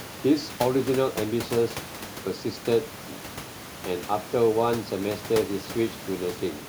his original ambitions persisted and after one semester he switched to nursing